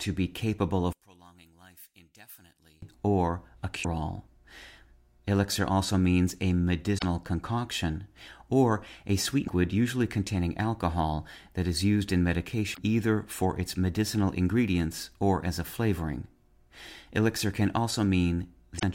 to be capable of prolonging life indefinitely or a cure all. Elixir also means a medicinal concoction or a sweetened liquid usually containing alcohol that is used in medication either for its medicinal ingredients or as a flavoring. Elixir can also mean essential